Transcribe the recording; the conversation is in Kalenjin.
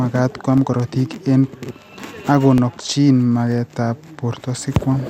komagat koam korotik ak konokchin magatetab borto sikoam